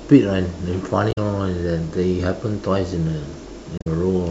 and and funny lor is uh that it happen twice in a a row orh